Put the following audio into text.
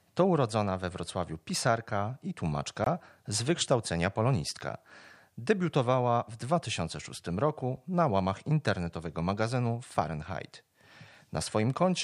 To urodzona we Wrocławiu pisarka i tłumaczka z wykształcenia polonistka. Debiutowała w 2006 roku na łamach internetowego magazynu Fahrenheit. Na swoim koncie